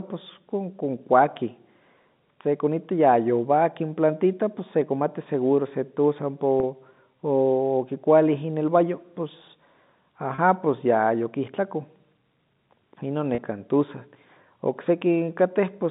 pos konkuakih, sekonitta ya yowaki n plantita pos sekonmatis seguro se tuza ompa o- o- okikualih inelwayo, pos aha, pos ya yokihtlakoh, inon nekan tuza. Okseki katteh pos